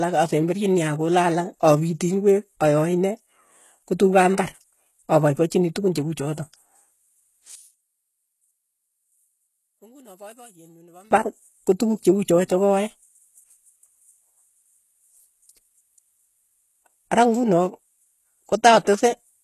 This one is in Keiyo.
alak, asemberchini akole alak, apitii ingweek, ayae nee, kotukuk ap imbar, apaipachinii tukun che uchotok, ko ng'uno paipayeet nyuu nepo imbar ko tukuk che uchoo cha kayae, ara ko nguno kotatese